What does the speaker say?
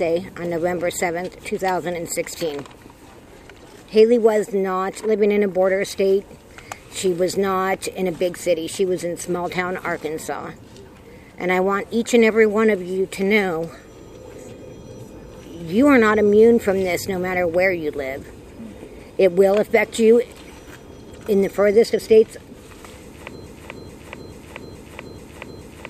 birthday on November 7, 2016. Haley was not living in a border state. She was not in a big city. She was in small town Arkansas. And I want each and every one of you to know you are not immune from this no matter where you live. It will affect you in the furthest of states this